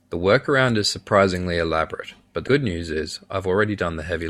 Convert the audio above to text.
The workaround is surprisingly elaborate, but good news is I've already done the heavy